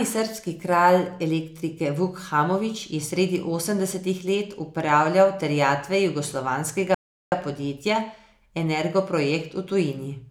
srbski kralj elektrike Vuk Hamović je sredi osemdesetih let upravljal terjatve jugoslovanskega podjetja Energoprojekt v tujini.